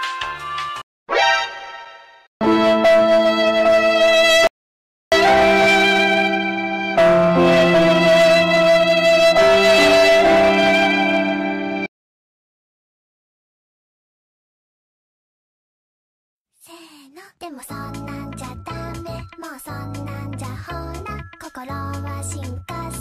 のでもそんなんじゃダメもうそんなんじゃほら心は進化す